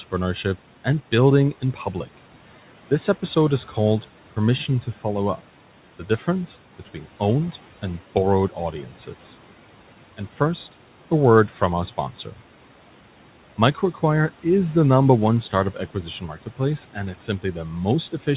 entrepreneurship, and building in public. This episode is called Permission to Follow Up The Difference Between Owned and Borrowed Audiences. And first, a word from our sponsor. MicroAcquire is the number one startup acquisition marketplace, and it's simply the most efficient